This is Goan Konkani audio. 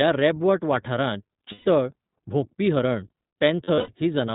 ह्या रेबवट वाठारांत चितळ, भोंकपी हरण, पॅन्थर हीं जनावरां